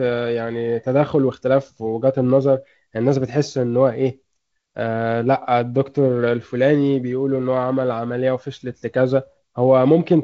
يعني تداخل واختلاف في وجهات النظر الناس بتحس ان هو ايه آه لا الدكتور الفلاني بيقولوا ان هو عمل عملية وفشلت لكذا هو ممكن